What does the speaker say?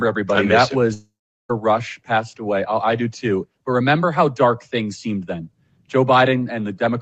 everybody, that him. was Rush passed away. I do too. But remember how dark things seemed then. Joe Biden and the Democrats